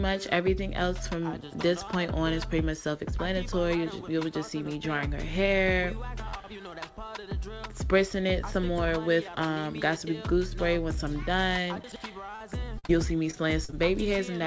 much. Everything else from this point on is pretty much self-explanatory. You, will just see me drying her hair, spritzing it some more with um, got2b Glued Spray once I'm done. You'll see me slaying some baby hairs and that